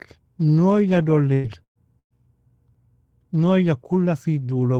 Noiga dolir, noiga kulla fijrulogo.